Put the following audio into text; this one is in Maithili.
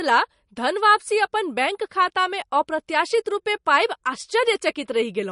बदला धनवापसी अपन बैङ्क खातामे अप्रत्याशित रूपे पाबि आश्चर्यचकित रहि गेलहुँ।